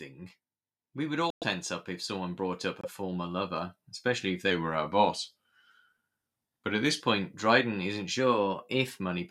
thing. We would all tense up if someone brought up former lover, especially if they were our boss. But at this point, Dryden isn't sure if Moneypenny